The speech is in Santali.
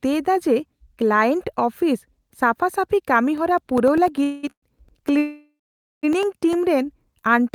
ᱪᱤᱱᱛᱟᱹᱭᱮᱫᱟ ᱡᱮ ᱠᱞᱟᱭᱮᱱᱴ ᱟᱯᱷᱤᱥ ᱥᱟᱯᱷᱟᱼᱥᱟᱹᱯᱷᱤ ᱠᱟᱹᱢᱤᱦᱚᱨᱟ ᱯᱩᱨᱟᱹᱣ ᱞᱟᱹᱜᱤᱫ ᱠᱞᱤᱱᱤᱝ ᱴᱤᱢ ᱨᱮᱱ